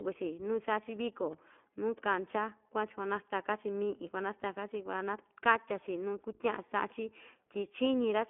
nuu isaꞌa‑chi viko nuu kancha kuaꞌa‑chi kuanastaka‑chi miꞌin kuanastaka‑chi kuanakatya‑chi nuu kutyaꞌan saꞌa‑chi tyi chiñi